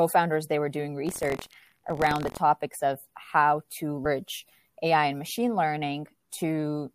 co-founders, they were doing research around the topics of how to leverage AI and machine learning to,